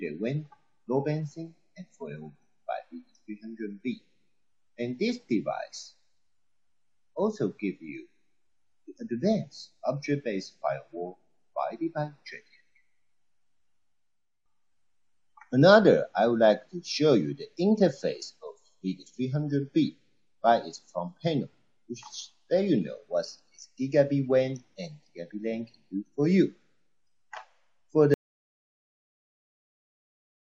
the wind, load balancing, and foil by the 300B. And this device also gives you the advanced object-based firewall by the by trading. Another I would like to show you the interface of SPID300B by its front panel, which there you know what is Gigabit WAN and Gigabit LAN can do for you. For the